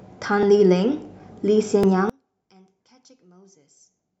Tan Lee Leng Lee Hsien Yang and Catchick Moses